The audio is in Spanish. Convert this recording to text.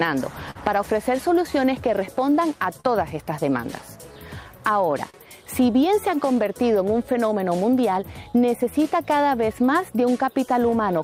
para ofrecer soluciones que respondan a todas estas demandas. Ahora, si bien se han convertido en un fenómeno mundial, necesita cada vez más de un capital humano